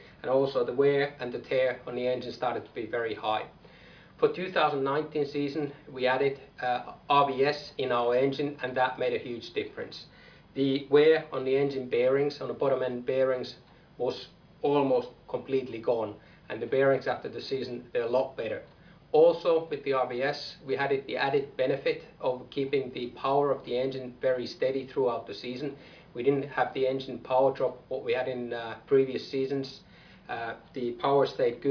and also the wear and the tear on the engine started to be very high. For 2019 season we added uh, RVS in our engine and that made a huge difference. The wear on the engine bearings, on the bottom end bearings was almost completely gone and the bearings after the season, they're a lot better. Also with the RVS, we had it, the added benefit of keeping the power of the engine very steady throughout the season. We didn't have the engine power drop what we had in uh, previous seasons. Uh, the power stayed